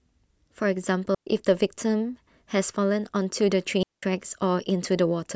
for example if the victim has fallen onto the train tracks or into the water